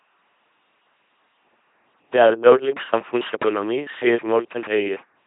Det er dårlig samfunnsøkonomi, sier Morten Øye.